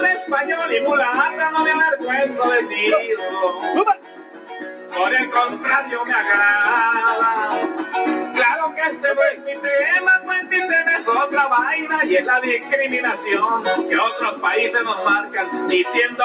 español y mulata, no me avergüenzo decirlo. Por el contrario, me agrada. Claro que este no mi tema, pues mi tema es otra vaina y es la discriminación que otros países nos marcan diciendo